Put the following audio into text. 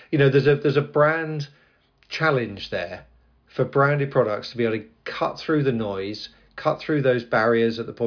you know there's a there's a brand challenge there for branded products to be able to cut through the noise cut through those barriers at the point